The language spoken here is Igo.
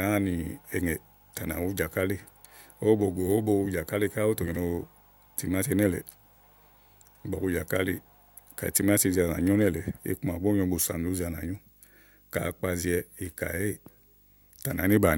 nàáa nì èŋè te à nà wú jàkálì. ówò bògò ówo bu no wu jàkálì ówò tò nyòo timáti nélèeè ówó bo wu jàkálì kayi timátì zìiwɛ á nà nyó nélèe iku ma ɔwɔ bó nyòo bùsànduzè à nànyó ka akpa zìiwɛ, ìkà èéè à nàá ni bàni